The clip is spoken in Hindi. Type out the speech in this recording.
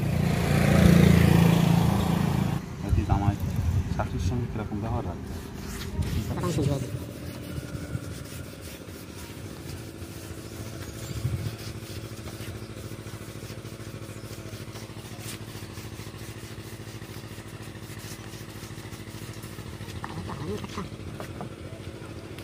hora até. Tem que atacar um incêndio aí. Thank